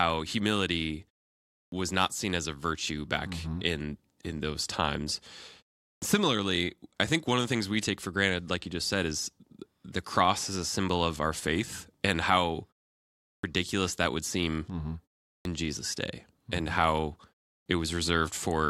how humility was not seen as a virtue back mm-hmm. in in those times. similarly, I think one of the things we take for granted, like you just said, is the cross is a symbol of our faith and how ridiculous that would seem mm-hmm. in Jesus' day mm-hmm. and how it was reserved for